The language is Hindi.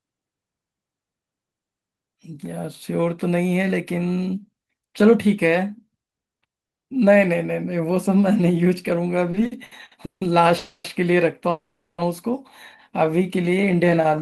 यार श्योर तो नहीं है लेकिन चलो ठीक है नहीं नहीं नहीं नहीं वो सब मैं नहीं यूज करूंगा अभी लास्ट के लिए रखता हूँ उसको अभी के लिए इंडियन आर्मी